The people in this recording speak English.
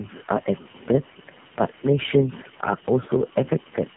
are affected but Malaysians are also affected